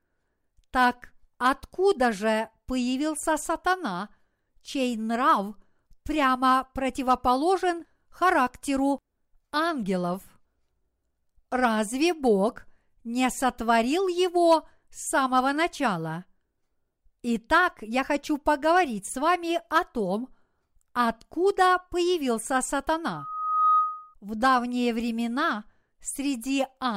Так откуда же появился сатана, чей нрав прямо противоположен характеру ангелов? Разве Бог – не сотворил его с самого начала. Итак, я хочу поговорить с вами о том, откуда появился сатана. В давние времена среди